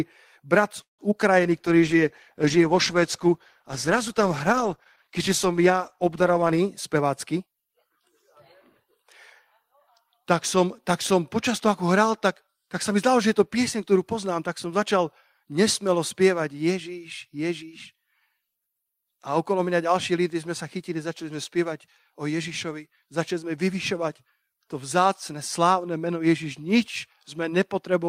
brat z Ukrajiny, ktorý žije, žije vo Švedsku a zrazu tam hral keďže som ja obdarovaný spevácky, tak som, tak som počas toho, ako hral, tak, tak sa mi zdalo, že je to piesen, ktorú poznám, tak som začal nesmelo spievať Ježíš, Ježíš. A okolo mňa ďalší lídry sme sa chytili, začali sme spievať o Ježišovi, začali sme vyvyšovať to vzácne, slávne meno Ježiš. Nič sme nepotrebovali,